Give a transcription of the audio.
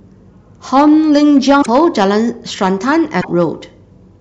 Hong Lim Jiong Temple Jalan Srantan and Road